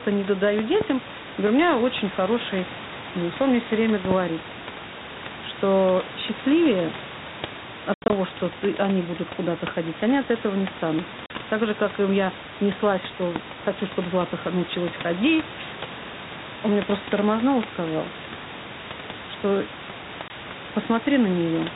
не додаю детям. говорю, у меня очень хороший муж. Он мне все время говорит, что счастливее от того, что ты, они будут куда-то ходить, они от этого не станут. Так же, как и я неслась, что хочу, чтобы Злата научилась ходить. Он мне просто тормознул и сказал, что посмотри на нее,